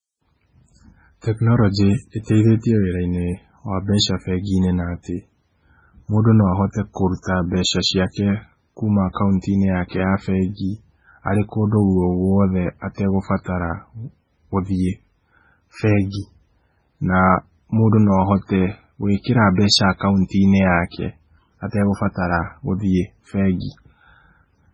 Tekinoronjĩ ĩteithĩtie wĩra inĩ wa mbeca bengi inĩ na atĩ , mũndũ no ahote kũrũta mbeca ciake kũma account-inĩ yake ya bengi arĩ kũndũ gũogũothe ategũbatara gũthiĩ bengi, na mũndũ no ahote gwĩkĩra mbeca account-inĩ yake ategũbatara gũthiĩ bengi.